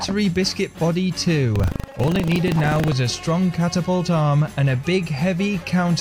buttery biscuit body too. All it needed now was a strong catapult arm and a big heavy